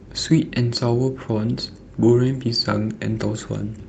Sweet and Sour Prawns Goreng Pisang and Tau Suan